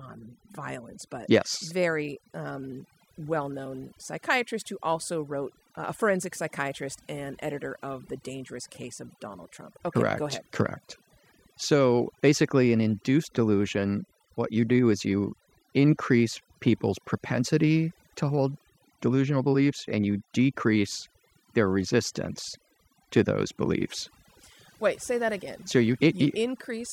on violence, but yes, very um, well known psychiatrist who also wrote a forensic psychiatrist and editor of The Dangerous Case of Donald Trump. Okay, correct, go ahead. Correct. So basically, an induced delusion, what you do is you increase people's propensity to hold delusional beliefs and you decrease their resistance to those beliefs. Wait, say that again. So you, it, you increase